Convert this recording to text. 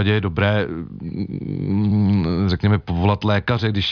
je dobré mm, mm, řekněme povolat lékaře, když je,